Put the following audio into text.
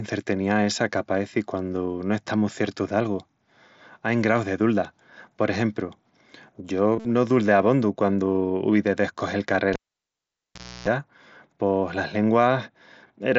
incerteniá essa qu'apaeci quandu no estamus ciertus d'algu. Ain graus de dulda. Por exempru, yo no duldé abondu quandu uvi de descogel carrera nuversidá, pos las lenguas eran